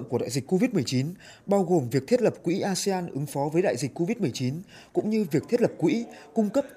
của đại dịch COVID-19, bao gồm việc thiết lập quỹ ASEAN ứng phó với đại dịch COVID-19, cũng như việc thiết lập quỹ cung cấp